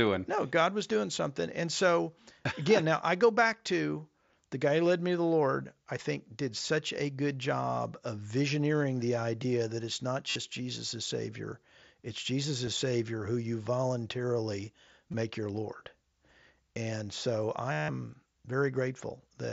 doing. No, God was doing something. And so, again, now I go back to the guy who led me to the Lord, I think, did such a good job of visioneering the idea that it's not just Jesus as Savior, it's Jesus as Savior who you voluntarily make your Lord. And so I am very grateful